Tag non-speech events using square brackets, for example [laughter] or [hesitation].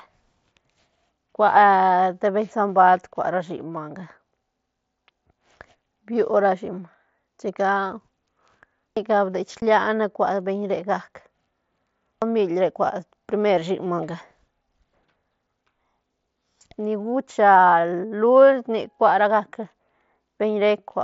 cua [hesitation] te beñ san balt cua ra shiñ manga biu rashi chica nica desh liane cua beñ re gac te famil re cua primer shiñ manga ni guch [hesitation] luit nic cua ra gac beñ rec cua